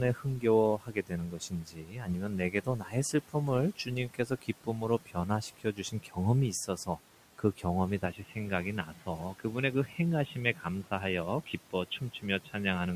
흥겨워하게 되는 것인지 아니면 내게도 나의 슬픔을 주님께서 기쁨으로 변화시켜 주신 경험이 있어서 그 경험이 다시 생각이 나서 그분의 그 행하심에 감사하여 기뻐 춤추며 찬양하는